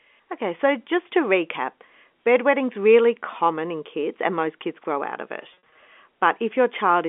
Okay, so just to recap, bedwetting's really common in kids and most kids grow out of it. But if your child